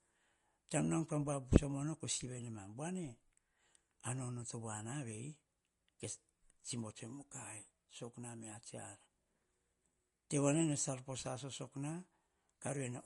Taim no agu en bua poso mono, koh sivene, ano onoto voanave tevoa nave ne salposa soksok koh